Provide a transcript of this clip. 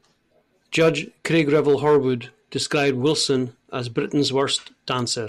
Judge Craig Revel Horwood described Willson as "Britain's Worst Dancer".